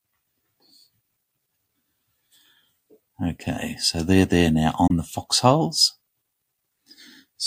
okay so they're there now on the foxholes